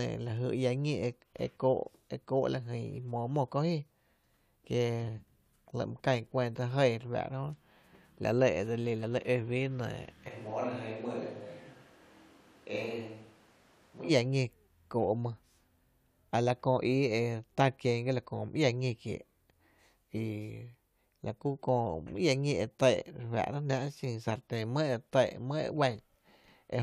lajy iá ñí e kóó’ e kóó’ lajyn i jmóo mó kó ji kie jli’ my kan kuanta, jɇɇ re fá’ra jö e la lɇ e dse li nɇɇ e jmóo lajyn my lajyn, emy iá ñí kóó’ my a la köö ii tá’ kiéé’ e ga la köö my iá ñí kiee’ i la ku köö my iá ñí e tɇɇ’ re fá’ra jnáá’ e xin sarten my e tɇɇ’ my e uán,